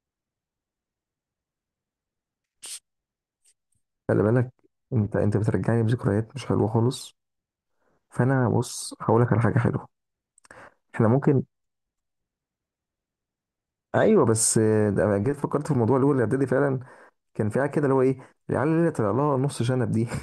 خلي بالك انت انت بترجعني بذكريات مش حلوه خالص فانا بص هقول لك على حاجه حلوه احنا ممكن ايوه بس آه، ده أنا جيت فكرت في الموضوع اللي هو الاعدادي فعلا كان في حاجه كده اللي هو ايه العيال اللي طلع لها نص شنب دي